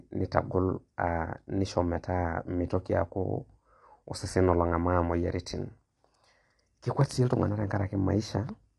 nitagol metaa mitoki aaku osesen olongamaa moyiaritin, kekwet si ltunganak tenkaraki maisha